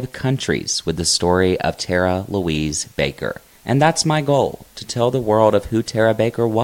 countries with the story of Tara Louise Baker. And that's my goal to tell the world of who Tara Baker